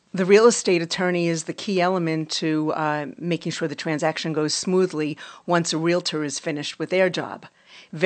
The real estate attorney is the key element to uh, making sure the transaction goes smoothly once a realtor is finished with their job